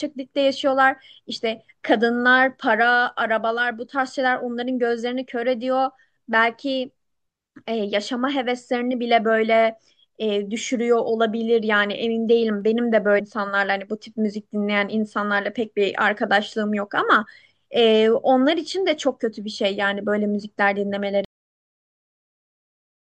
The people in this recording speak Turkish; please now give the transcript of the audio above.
gerçeklikte yaşıyorlar. İşte kadınlar, para, arabalar bu tarz şeyler onların gözlerini kör ediyor. Belki e, yaşama heveslerini bile böyle e, düşürüyor olabilir. Yani emin değilim. Benim de böyle insanlarla hani bu tip müzik dinleyen insanlarla pek bir arkadaşlığım yok ama e, onlar için de çok kötü bir şey yani böyle müzikler dinlemeleri. böyle